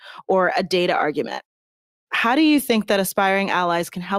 or a data argument. How do you think that aspiring allies can help